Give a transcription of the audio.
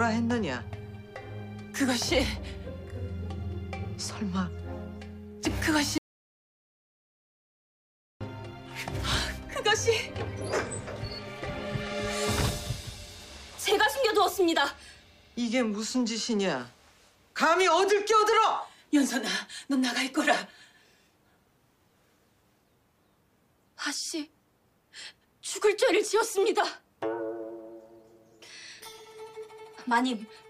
했느냐? 그것이 설마 그것이 그것이 제가 숨겨두었습니다. 이게 무슨 짓이냐? 감히 어게 껴들어! 연선아, 넌나갈거라 아씨, 죽을 죄를 지었습니다. 마님,